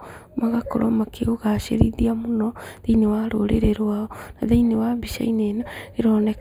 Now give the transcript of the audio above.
magakorwo makĩũgacĩrithia mũno thĩiniĩ wa tũrĩ rwao. Thĩiniĩ wa mbica-inĩ ĩno, ĩroneka